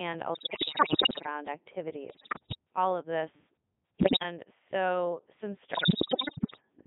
and also during and around activities, all of this. And so, some starting points